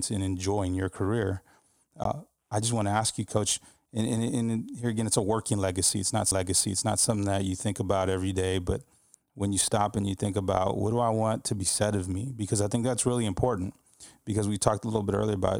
and enjoy in your career. Uh, I just want to ask you, Coach, and, and, and here again, it's a working legacy. It's not something that you think about every day, but when you stop and you think about what do I want to be said of me, because I think that's really important. Because we talked a little bit earlier about